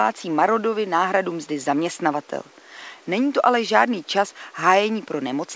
vyplácí Marodovi náhradu mzdy zaměstnavatel. Není to ale žádný čas hájení pro nemocné,